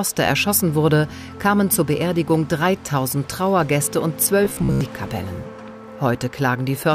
erschossen wurde, kamen zur Beerdigung 3000 Trauergäste und zwölf Musikkapellen. Heute klagen die Förster